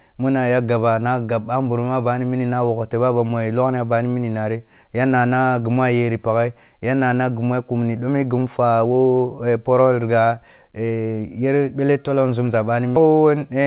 muna ya gaba, na gab ɓamburum a bani minina wokh tebe a bamu ya loghna mini nari ya nana ghi mu ayari paghe, ya nara ghi nu’ah kumni ɗome ghi nfwa wo poroh righa eh yere bele tolo nzumza ɓani